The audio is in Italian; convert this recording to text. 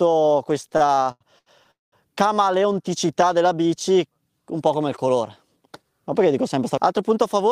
molto questa camaleonticità della bici, un po' come il colore ma perché dico sempre sta... altro punto a favore